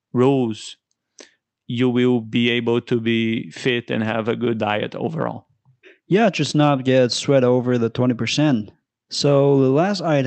rules, you will be able to be fit and have a good diet overall. Yeah, just not get sweat over the 20%. So the last item